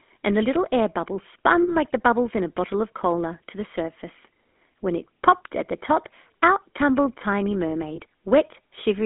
and the little air bubble spun like the bubbles in a bottle of cola to the surface. When it popped at the top, out tumbled Tiny Mermaid, wet, shivery,